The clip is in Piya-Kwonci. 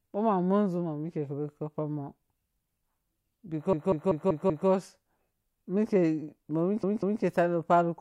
boh ma unzum ma mike keb ka pamo because mike ma mike taddo paro